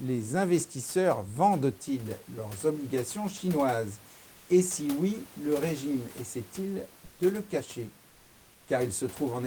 les investisseurs vendent-ils leurs obligations chinoises Et si oui, le régime essaie-t-il de le cacher Car il se trouve en effet que